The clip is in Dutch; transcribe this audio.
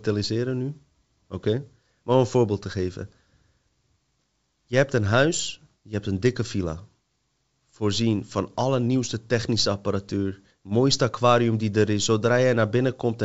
bagatelliseren nu. Oké. Maar om een voorbeeld te geven. Je hebt een huis, je hebt een dikke villa. Voorzien van alle nieuwste technische apparatuur. Mooiste aquarium die er is. Zodra jij naar binnen komt en